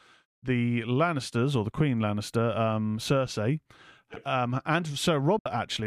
the Lannisters or the Queen Lannister, um, Cersei, um, and Sir Robert actually